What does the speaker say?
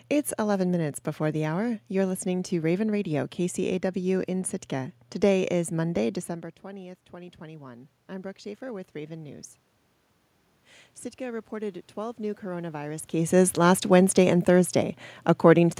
It's 11 minutes before the hour. You're listening to Raven Radio, KCAW in Sitka. Today is Monday, December 20th, 2021. I'm Brooke Schaefer with Raven News. Sitka reported 12 new coronavirus cases last Wednesday and Thursday, according to